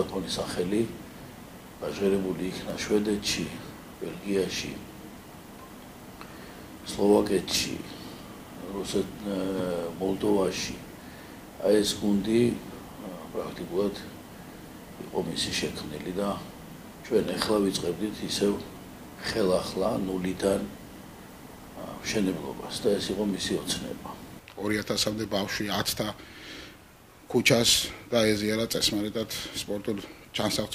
სესტაფონის ახალი დაჟერებული იქნა შვედეთში, ბელგიაში, სლოვაკეთში, რუსეთ, მოლდოვაში, ეს გუნდი პრაქტიკულად იყო მისი შექმნილი და ჩვენ ახლა ვიწყებდით ისევ ხელახლა ნულიდან მშენებლობას და ეს იყო მისი ოცნება 2000-მდე ბავშვი 10-და კუჩას და ეზიარა წესმარეთად სპორტულ